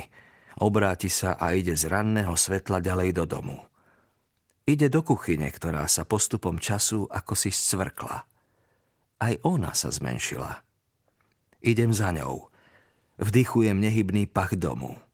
Obráti sa a ide z ranného svetla ďalej do domu. Ide do kuchyne, ktorá sa postupom času ako si scvrkla. Aj ona sa zmenšila. Idem za ňou. Vdychujem nehybný pach domu.